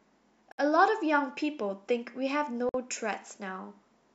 a lot of young people think we have no threats now